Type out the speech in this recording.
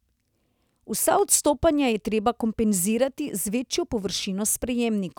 Vsa odstopanja je treba kompenzirati z večjo površino sprejemnikov.